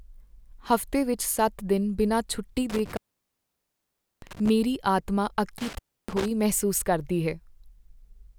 ਹਫ਼ਤੇ ਵਿੱਚ ਸੱਤ ਦਿਨ ਬਿਨਾਂ ਛੋਟੀ ਮੇਰੀ ਆਤਮਾ ਅੱਕੀ ਮਹਿਸੂਸ ਕਰਦੀ ਹੈ